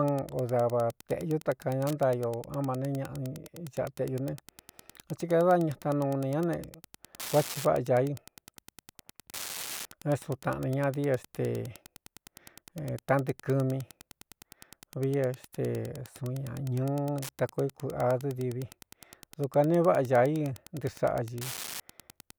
kuaán o dava tēꞌñu takaña ntaio á ma neé ñaꞌ aꞌa teꞌyū ne a tí kāda dá ñataanuu ine ñá ne váꞌ thi váꞌa ñāā í é suutaꞌanu ñadiíi é ste tantɨꞌɨ kɨmí vii éste suun ñā ñūú ta koo é ku ādɨ́ divi dukuān nee váꞌa ñaā i ntɨꞌɨ saꞌa ñɨ